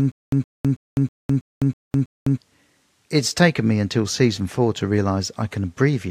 It's taken me until season four to realise I can abbreviate